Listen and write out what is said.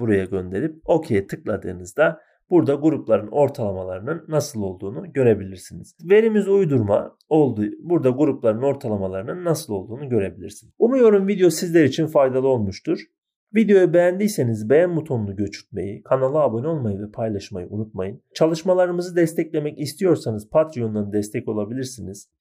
buraya gönderip OK'ye tıkladığınızda burada grupların ortalamalarının nasıl olduğunu görebilirsiniz. Verimiz uydurma oldu. Burada grupların ortalamalarının nasıl olduğunu görebilirsiniz. Umuyorum video sizler için faydalı olmuştur. Videoyu beğendiyseniz beğen butonunu göçürtmeyi, kanala abone olmayı ve paylaşmayı unutmayın. Çalışmalarımızı desteklemek istiyorsanız Patreon'dan destek olabilirsiniz.